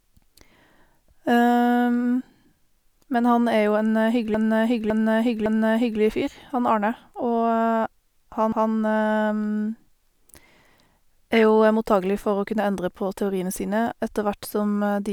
Men han er jo en hyggelig fyr, han Arne, og han er jo mottagelig for å kunne endre på teoriene sine etter hvert som de